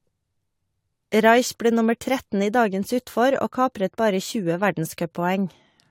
Raich ble nummer 13 i dagens utfor, og kapret bare 20 verdenscuppoeng.